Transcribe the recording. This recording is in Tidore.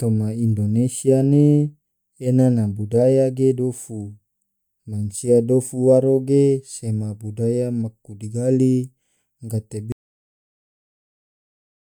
toma indonesia ne, ena na budaya ge dofu, mansia dofu waro ge sema budaya maku digali gatebe